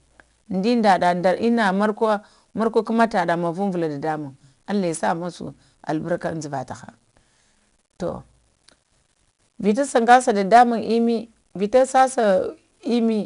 ɗəndəɗə ɗə ina mərkwə kuməɗətə məvuŋvulə dədəmun allah yasa musu albərkə əmjuvəɗa to vita səgəsə dədəmuŋ əmmə, vita səsə ammi